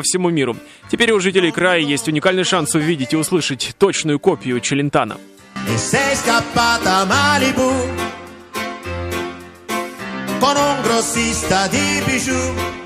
всему миру. Теперь у жителей края есть уникальный шанс увидеть и услышать точную копию Челентана. E con un grossista di bijoux